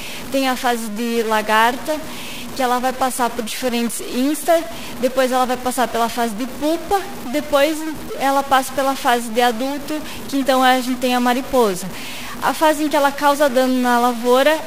Tem a fase de lagarta, que ela vai passar por diferentes instar, depois ela vai passar pela fase de pupa e depois ela passa pela fase de adulto, que então a gente tem a mariposa. A fase em que ela causa dano na lavoura